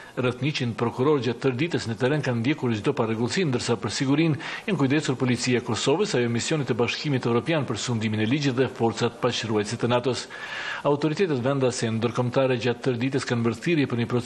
Rrëth 100 prokuror gjatë tërë ditës në teren kanë ndjekur gjithdo parregullësi, ndërsa për sigurin e në kujdesur policia Kosovës, ajo misionit e bashkimit e Europian për sundimin e ligjit dhe forcat pashruajtës të natës. Autoritetet venda se në dërkomtare gjatë të ditës kanë bërthiri për një